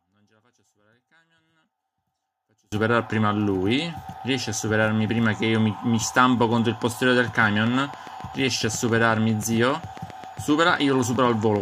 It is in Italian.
non ce la faccio a superare il camion. Faccio superare prima lui. Riesce a superarmi prima che io mi, mi stampo contro il posteriore del camion. Riesce a superarmi, zio. Supera, io lo supero al volo.